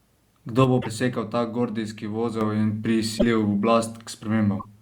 Kdo bo presekal ta gordijski vozel in prisilil oblast k spremembam?